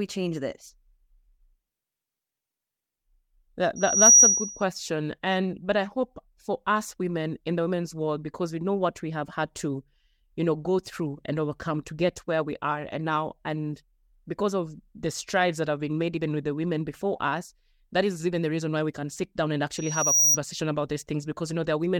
we change this? That, that, that's a good question. And, but I hope for us women in the women's world, because we know what we have had to, you know, go through and overcome to get where we are and now, and because of the strides that have been made even with the women before us, that is even the reason why we can sit down and actually have a conversation about these things because, you know, there are women